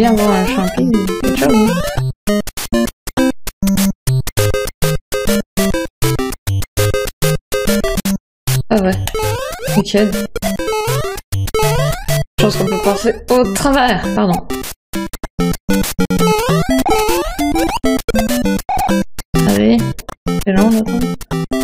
bien avoir un champignon. Quelque hein. Je pense qu'on peut penser au travers, pardon. Allez, c'est long, j'attends.